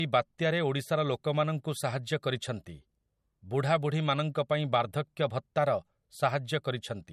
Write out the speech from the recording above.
ବାତ୍ୟାରେ ଓଡ଼ିଶାର ଲୋକମାନଙ୍କୁ ସାହାଯ୍ୟ କରିଛନ୍ତି । ବୁଢ଼ାବୁଢ଼ୀମାନଙ୍କ ପାଇଁ ବାର୍ଦ୍ଧକ୍ୟ ଭତ୍ତାର ସାହାଯ୍ୟ କରିଛନ୍ତି ।